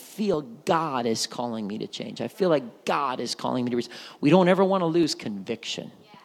feel God is calling me to change. I feel like God is calling me to. Reach. We don't ever want to lose conviction.